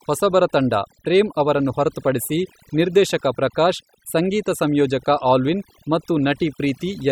ಹೊಸಬರ ತಂಡ, ಪ್ರೇಮ್ ಅವರನ್ನು ಹೊರತುಪಡಿಸಿ, ನಿರ್ದೇಶಕ ಪ್ರಕಾಶ್, ಸಂಗೀತ ಸಂಯೋಜಕ ಆಲ್ವಿನ್ ಮತ್ತು ನಟಿ ಪ್ರೀತಿ